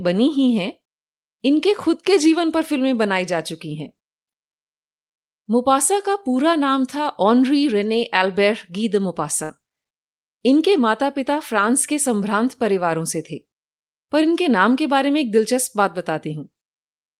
बनी ही हैं इनके खुद के जीवन पर फिल्में बनाई जा चुकी हैं मुपासा का पूरा नाम था ऑनरी रेने एल्बेर गी द मुपासा इनके माता पिता फ्रांस के संभ्रांत परिवारों से थे पर इनके नाम के बारे में एक दिलचस्प बात बताती हूं